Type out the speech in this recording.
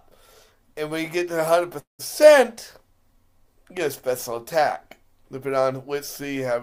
And when you get to 100%, you get a special attack, depending on which C you have